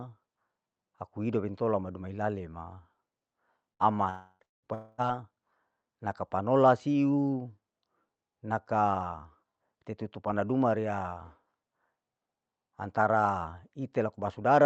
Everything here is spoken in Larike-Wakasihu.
aku hidu intola madu mahilale ma, aman supaya naka panola siu, naka tetetu panar duma rea, antara ite laku basudara